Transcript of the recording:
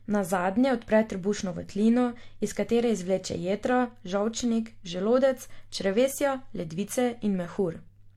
Nazadnje odpre trebušno votlino, iz katere izvleče jetra, žolčnik, želodec, črevesje, ledvice in mehur.